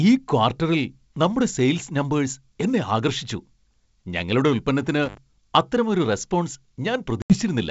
ഈ ക്വാർട്ടറിൽ നമ്മുടെ സെയിൽസ് നമ്പേഴ്സ് എന്നെ ആകർഷിച്ചു, ഞങ്ങളുടെ ഉൽപ്പന്നത്തിന് അത്തരമൊരു റെസ്പോൺസ് ഞാൻ പ്രതീക്ഷിച്ചിരുന്നില്ല.